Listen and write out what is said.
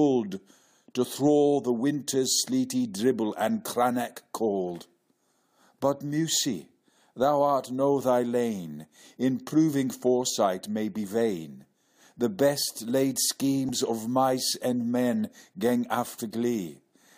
hold to thrall the winter's sleety dribble and cranach cold. But Musi, thou art no thy lane, in proving foresight may be vain. The best laid schemes of mice and men gang aft agley,